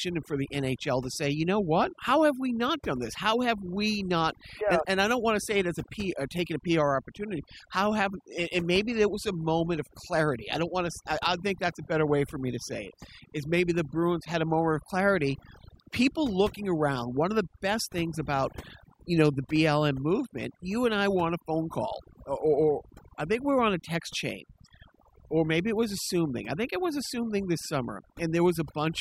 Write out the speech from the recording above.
and for the NHL to say, you know what? How have we not done this? How have we not? Yeah. And, and, I don't want to say it as a P, uh, taking a PR opportunity. How have and maybe there was a moment of clarity. I don't want to. I, I think that's a better way for me to say it. Is maybe the Bruins had a moment of clarity people looking around one of the best things about you know the blm movement you and i want a phone call or, or, I think we were on a text chain, or maybe it was a Zoom thing. I think it was a Zoom thing this summer, and there was a bunch